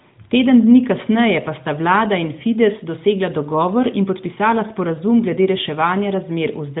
Teden dni kasneje pa sta vlada in Fides dosegla dogovor in podpisala sporazum glede reševanja razmer v